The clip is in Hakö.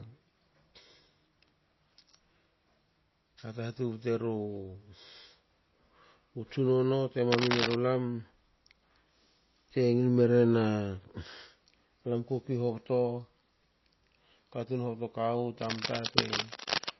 hat hatubteru tsunono te mamin erulam te ngil meren a lam ko kui hobto katun hobto kawu tamta te